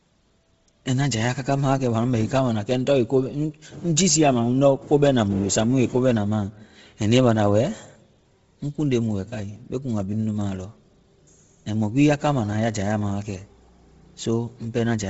And na jaya kaka ma wakɛ banda mu ŋ bɛ wi kaama na. Kɛ ŋ tɔŋ wi ko-ŋ giisia ma ndɔ ko bɛna mu wi. Saŋmu ŋge ko bɛna ma. And niiɛ banda wɛ, ŋ kuŋde mu kai. Me kuŋ a bi nunu ma lɔ. And mɔ gbi ya kaama na, ya jaya ma wakɛ. So ŋ pɛ na jaya